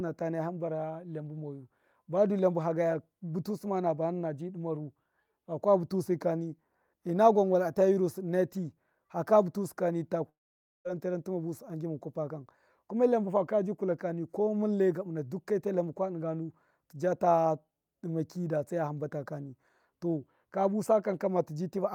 muna ta naya hamba ra iyabṫ moyu, badu iyabṫ haga iya butusṫ ma na bana na ji dṫma ru, hakina butusṫ kani, ṫna gwangwalata wirusṫ ṫna tii, hakwa butusṫ kani ta taran taran tuma busṫ a gyimu kwafa kan kuma iyabṫ fa ji kula kani komin iye gabṫna duk kaita iyabṫ kwai dṫ nga nu tṫjata dṫma ki da tsaya hambata kani to, ka busa kan kama ti ji tiva